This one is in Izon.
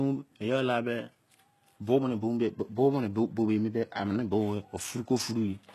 mn, yoi k-de bo mene ke gba kee, furu, ke furu